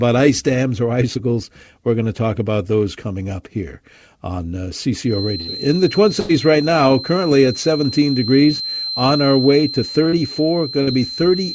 about ice dams or icicles. We're going to talk about those coming up here on uh, CCO Radio. In the Twin Cities right now, currently at 17 degrees, on our way to 34, going to be 38